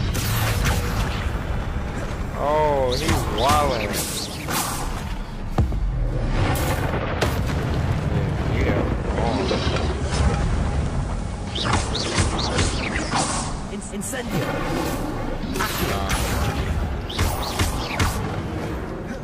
Oh, he's wildin'. Incendio. Ah.